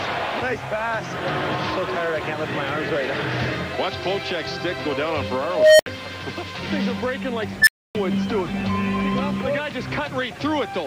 Nice pass. I'm so tired I can't lift my arms right now. Watch Plocek's stick go down on Ferraro's Things are breaking like firewood, Stu. The guy just cut right through it, though.